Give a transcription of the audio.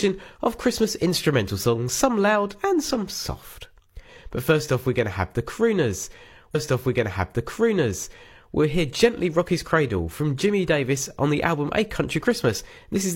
of Christmas instrumental songs, some loud and some soft. But first off, we're going to have the crooners we'll hear Gently Rock His Cradle from Jimmie Davis on the album A Country Christmas. This is